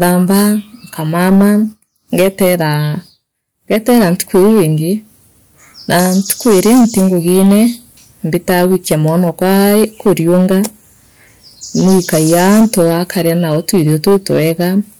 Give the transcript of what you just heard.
nkathamba nkamaana ngetera ngetera ntukuiu iingi naa ntuku iria nti ngugire mbitaa gwikia mwanokwa ku kuriunga imwikagia antu akaria nao twirio tutwega